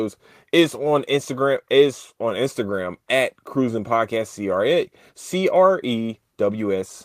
is on Instagram is on Instagram at Crewsin Podcast C R E C R E W S